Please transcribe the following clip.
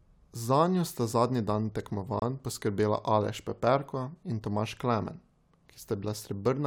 Zanjo sta zadnji dan tekmovanj poskrbela Aleš Peperko in Tomaž Klemen, ki sta bila srebrna